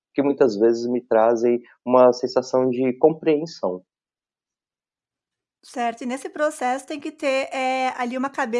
que muitas vezes me trazem uma sensação de compreensão. Certo, e nesse processo tem que ter é, ali uma cabeça